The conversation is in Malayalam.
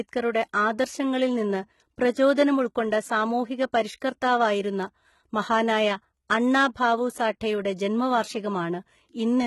അംബേദ്കറുടെ ആദര്‍ശങ്ങളില്‍ നിന്ന് പ്രചോദനം ഉള്‍ക്കൊണ്ട സാമൂഹിക പരിഷ്കര്ത്താവായിരുന്ന മഹാനായ അണ്ണ ഭാവു സാഠെയുടെ ജന്മവാര്‍ഷികമാണ്